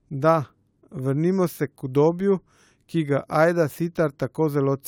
Da, vrnimo se k udobju, ki ga Ajda Sitar tako zelo